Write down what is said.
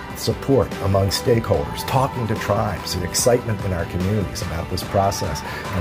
support among stakeholders, talking to tribes, the excitement in our communities about this process and